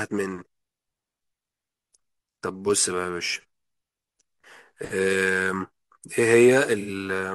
راحت مني طب بص بقى يا باشا آم، ايه هي ال آم،